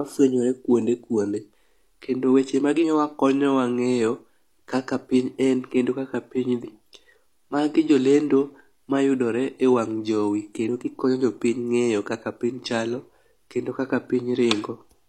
mafwenyore kuonde kuonde, kendo weche ma gimiyowa konyowa ng'eyo kaka piny en kendo kaka piny Magi jolendo mayudore e wang' jowi kendo gikonyo jopiny ng'eyo kaka piny chalo kendo kaka piny ringo.